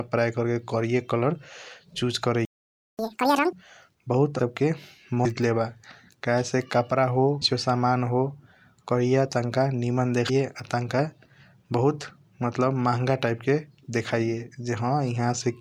पार्य कर के करिया चूसे करिया । करिया रंग बहुत सब के जीतले ब कहे से कपड़ा हो किसियों समान हो करिया टंक निमन देखिया । आतनक बहुत मतलब बहुत महंगा टाइप के देखाइया ज हा हसे